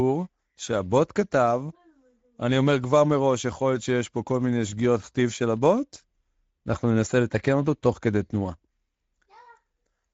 שהבוט כתב. אני אומר כבר מראש, יכול להיות שיש פה כל מיני שגיאות כתיב של הבוט, אנחנו ננסה לתקן אותו תוך כדי תנועה.